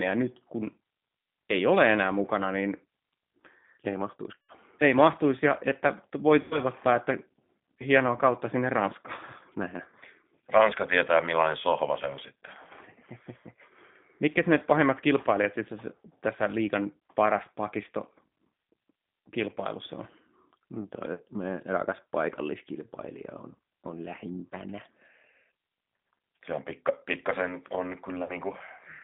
ja nyt kun ei ole enää mukana, niin... Ei mahtuiskaan. Ei mahtuisi, ja että voi toivottaa, että hienoa kautta sinne Ranskaan. Näin. Ranska tietää, millainen sohva se on sitten. Mitkä ne pahimmat kilpailijat siis tässä liikan paras pakisto kilpailussa on? No meidän rakas paikalliskilpailija on, on lähimpänä. Se on pikka, pikkasen on kyllä niin kuin